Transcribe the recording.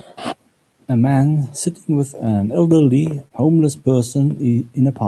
A man sitting with an elderly homeless person in a